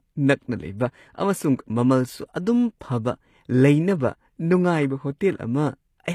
ꯅꯛꯅ ꯂꯩꯕ ꯑꯃꯁꯨꯡ ꯃꯃꯜꯁꯨ ꯑꯗꯨꯝ ꯐꯕ ꯂꯩꯅꯕ ꯅꯨꯡꯉꯥꯏꯕ ꯍꯣꯇꯦꯜ ꯑꯃ